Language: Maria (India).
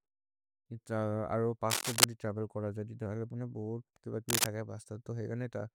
अरो पस्त् उत् जोदि त्रवेल् कोर जये बहोत् तिब तिब थकये पस्त् उत् तो हेगने त